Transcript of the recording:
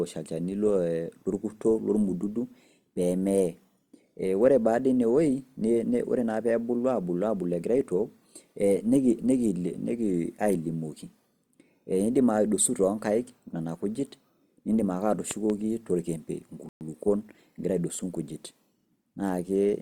olchani lorkuto pee meeye Ore baadaine eei ore naa peebulu abulu egirai aitook nekiny ailimoki In'dim aidosu toonkaik nena kujit nidim ake atushukoki toljembe ingulukuon igira aidosu inkujit naake